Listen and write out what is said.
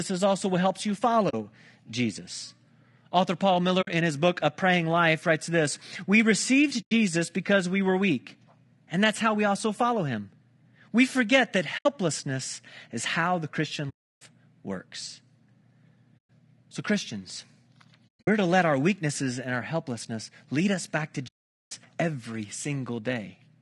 is also what helps you follow Jesus. Author Paul Miller, in his book A Praying Life, writes this We received Jesus because we were weak, and that's how we also follow him. We forget that helplessness is how the Christian works. So, Christians, we're to let our weaknesses and our helplessness lead us back to every single day.